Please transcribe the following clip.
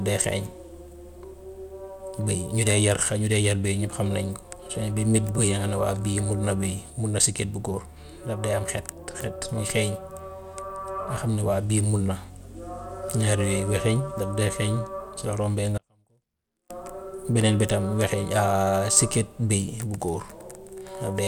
day xeeñ, bëy ñu dee yar xa- ñu dee yar bëy ñëpp xam nañu ko, suñu bi mot bëy nga ne waaw bii niru na bëy, niru na sikket bu góor ndax daa am xet, xet mu xeeñ nga xam ne waaw bii mun na. Ñaar yooyu wexeñ daf dee xeeñ soo rombe nga beneen bi tam wexeñ sikket bëy bu góor daf dee